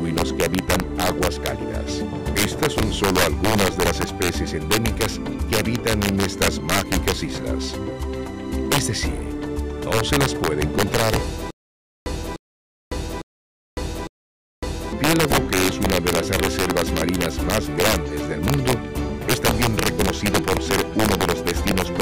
pingüinos que habitan aguas cálidas. Estas son solo algunas de las especies endémicas que habitan en estas mágicas islas. Es decir, no se las puede encontrar archipiélago, que es una de las reservas marinas más grandes del mundo, es también reconocido por ser uno de los destinos